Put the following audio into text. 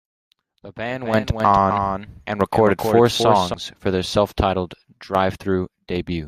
The band went on and recorded four songs for their self-titled Drive-Thru debut.